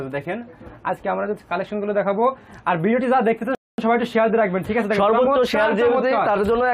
দেখেন আজকে আমরা কালেকশন গুলো দেখাবো আর ভিডিওটি যা দেখতেছেন সবাই একটু শেয়ার দিয়ে রাখবেন ঠিক আছে সর্বোচ্চ শেয়ার দিয়ে তার জন্য